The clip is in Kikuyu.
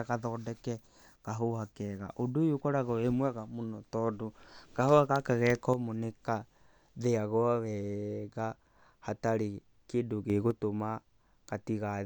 gathondeke kahũa kega. Ũndũ ũyũ ũkoragwo wĩ mwega mũno, tondũ kahũa gaka ge komũ nĩ kathĩagwo wega hatarĩ kĩndũ gĩgũtũma gatigathĩo